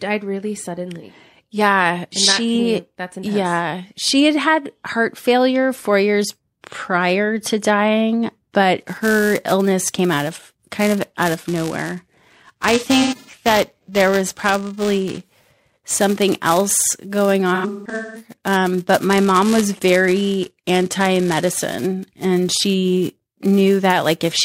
died really suddenly. Yeah, and she that's intense. Yeah, she had had heart failure 4 years prior to dying, but her illness came out of kind of out of nowhere. I think that there was probably something else going on with her. Um, but my mom was very anti medicine and she knew that like if she